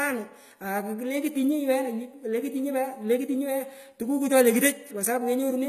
aranu akulekutuni wena kolekutchuni pat kolekutchuni tukutu cholekutech kwa sapu kenyorunyi